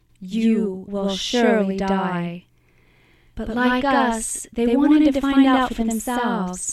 you will surely die. But like us, they wanted to find out for themselves,